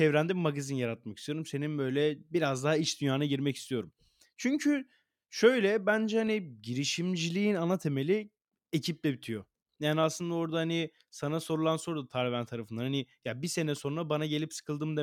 çevrende bir magazin yaratmak istiyorum. Senin böyle biraz daha iç dünyana girmek istiyorum. Çünkü şöyle bence hani girişimciliğin ana temeli ekiple bitiyor. Yani aslında orada hani sana sorulan soru da Tarven tarafından. Hani ya bir sene sonra bana gelip sıkıldım